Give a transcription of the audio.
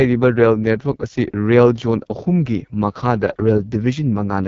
ꯂꯩꯔꯤꯕ rail network ꯑꯁꯤ rail zone ꯑꯍꯨꯝꯒꯤ ꯃꯈꯥꯗ ꯔꯦꯜ ꯗꯤꯚꯤꯖꯟ ꯃꯉꯥꯅꯥ